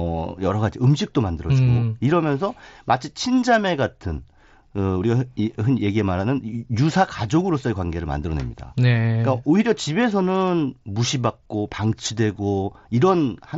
뭐 여러 가지 음식도 만들어주고 음. 이러면서 마치 친자매 같은 어, 우리가 흔히 얘기 말하는 유사 가족으로서의 관계를 만들어냅니다. 네. 그러니까 오히려 집에서는 무시받고 방치되고 이런